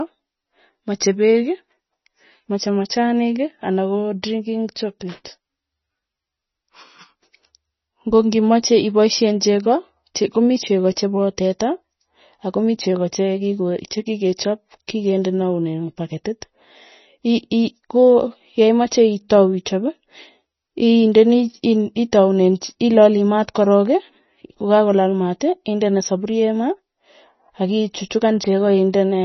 amche peek, mache machanik anan ko drinking chokolet, ng'o kimanye ipaishen cheko, che komi cheko chepa teta, ako mii cheko chekipoe chekikechop, kikendonoun in paketit, i- i koyaimache itau ichop, indeni, itaune ch, ilali maat korok. kokakolal maat indene sapurie ma, akichuchukan cheko indene